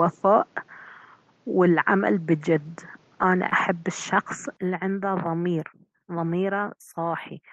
والوفاء والعمل بجد انا احب الشخص الي عنده ضمير ضميره صاحي